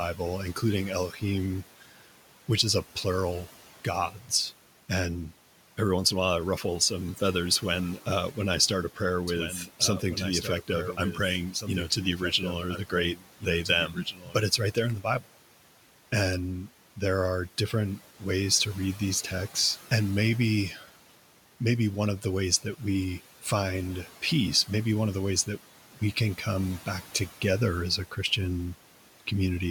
Bible, including Elohim, which is a plural gods. And every once in a while I ruffle some feathers when uh, when I start a prayer with something to the effect of I'm praying, you know, to the original or the great they them, but it's right there in the Bible, and there are different ways to read these texts, and maybe maybe one of the ways that we find peace, maybe one of the ways that we can come back together as a Christian community,